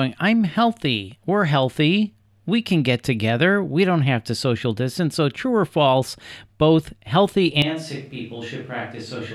going, I'm healthy. We're healthy. We can get together. We don't have to social distance. So, true or false, both healthy and sick people should practice social